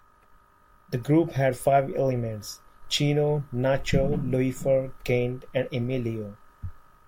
The group had five elements: Chino, Nacho, Luifer, Kent and Emilio.